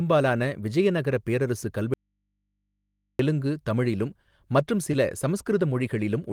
பெரும்பாலான விஜயநகர பேரரசு கல்வெட்டுகள் தெலுங்கு, தமிழிலும் மற்றும் சில சமஸ்கிருத மொழிகளிலும்